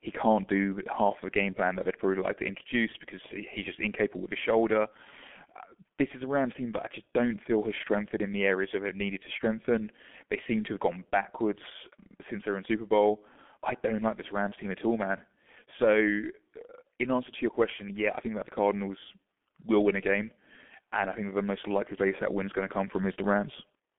He can't do half of the game plan that they'd probably like to introduce because he's just incapable with his shoulder. Uh, this is a Rams team that I just don't feel has strengthened in the areas where they've needed to strengthen. They seem to have gone backwards uh, since they are in Super Bowl. I don't like this Rams team at all, man. So, uh, in answer to your question, yeah, I think that the Cardinals will win a game. And I think the most likely place that win is going to come from is the Rams.